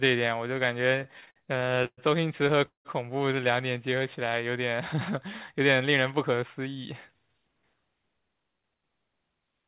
这一点，我就感觉呃，周星驰和恐怖这两点结合起来，有点 有点令人不可思议。